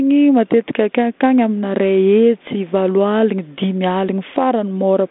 regny matetika ankagny ankagny amin'ny iraihetsy, valoaligny, dimialigny faragny môra